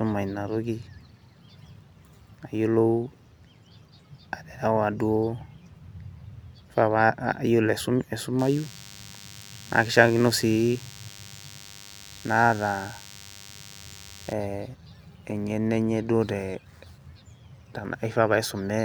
aisuma inatoki. Nayiolou aterewa duo, kifaa pa ayiolo aisumayu, na kishaakino si naata eh eng'eno enye duo te kifaa paisume